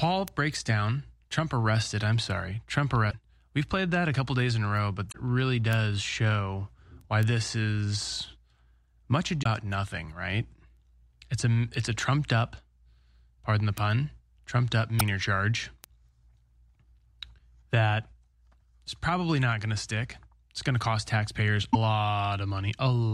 Paul breaks down Trump Arrested. I'm sorry, Trump Arrested. We've played that a couple days in a row, but really does show why this is much ado about nothing, right? It's a it's a trumped up, pardon the pun, trumped up misdemeanor charge that is probably not going to stick. It's going to cost taxpayers lot of money, a